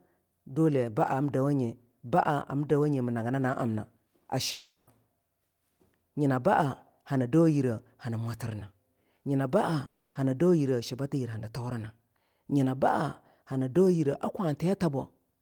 dole ba an dawanye ba a am dawaye ni nagina na amna a shiwu nyina baa hani dau yire hanimwatirna nyina baa hani dau yire baa hani dau yiri a kwatiya tabo